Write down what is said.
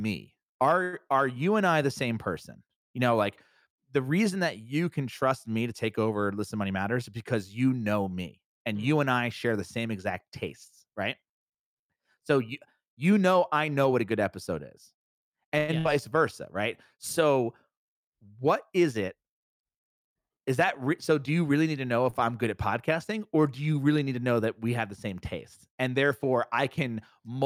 me? Are are you and I the same person? You know, like the reason that you can trust me to take over Listen Money Matters is because you know me and mm. you and I share the same exact tastes, right? So you you know I know what a good episode is. And vice versa, right? So what is it is that re- so do you really need to know if i'm good at podcasting or do you really need to know that we have the same tastes and therefore i can